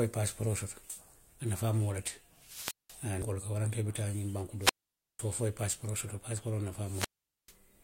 i ye paasipooroo soto. A nafaa mu wo le ti. niŋ i bi taa la ňiŋ banku Ilifoo fo i ye paasipooroo soto; paasipooroo nafaa